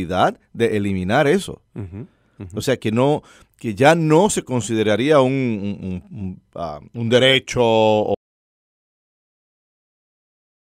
de eliminar eso. O sea, que no, que ya no se consideraría un, un, ah, derecho o,